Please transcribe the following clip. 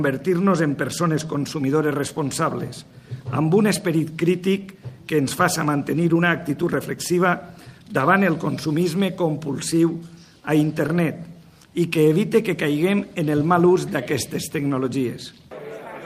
convertir-nos en persones consumidores responsables, amb un esperit crític que ens faça mantenir una actitud reflexiva davant el consumisme compulsiu a internet, i que evite que caiguem en el mal ús d'aquestes tecnologies.